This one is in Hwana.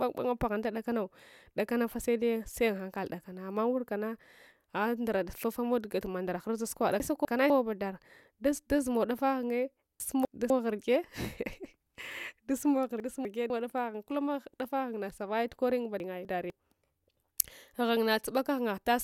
banbange baghuntsdakano dakanafs sede seunghankal dakana amma unwurkana agha ndura fufamow tugatumo ndura kuddi ghurza sukogh dakana aesakowa tubadar dazmow dafagh unye dasmow ghurgye dasmow ghurgye dazmow dafa ghunye kullummah ɗafa ghungnah savaye tukuru yunye ba darunye ai’ natsubaka ghungah tas